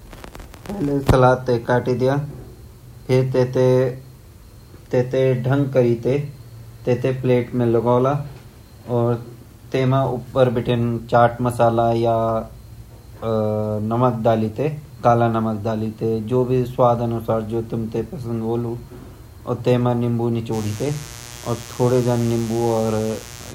छिन, simple salad ते ता हम द्वै ते आपा प्लेट मा जन हमुन खीरो सलाद बडोड़ ता खीरा चारो तरफ ते राखी ते वेगा बीच मा योक नींबू काटी ते रख दया योक टमाटर कटी ते रख दया अर योक-द्वी हरी मिर्च कटी ते रख दया ता यु हमा सीमप्ले